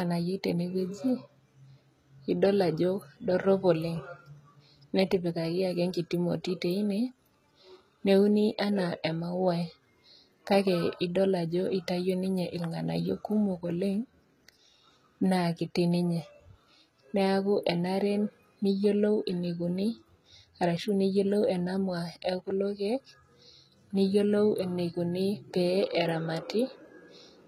ng'anayioi tenewoji idol ajo dorrop oleng netipikaki ake enkiti moti teine neuni anaa emauai kake idol ajo itayio ninye ilang'anayio kumok oleng naa kiti ninye neaku enare niyiolou eneikuni arashu niyiolou ena mua ekulo keek niyiolou enaikuni pee eramati